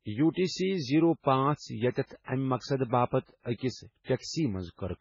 U T C zero پانژھ، یٚتیٚتھ اَمہِ مقصدٕ باپتھ أکِس ٹیکسی منٛز کٔرٕکھ